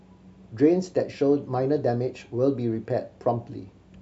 drains that show minor damage will be repaired promptly